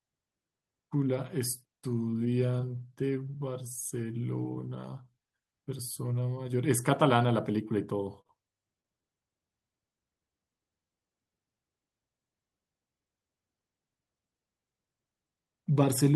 película, estudiante, Barcelona, persona mayor, es catalana la película y todo.